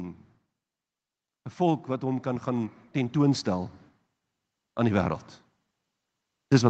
'n volk wat hom kan gaan tentoonstel aan die wêreld. Dis wat